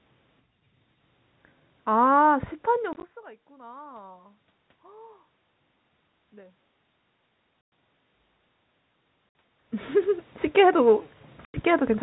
아, 시판용 소스가 있구나. 네. 쉽게 해도, 쉽게 해도 괜찮지